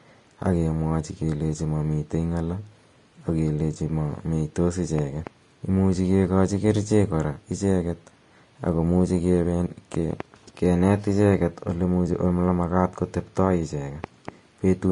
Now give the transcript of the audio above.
ak kelenchi mamitei ng'ala ak kelchi ma meitos icheget. Imuchi kikachi kerichek kora icheget ak komuchi kenet icheget ole makat koteptai icheget.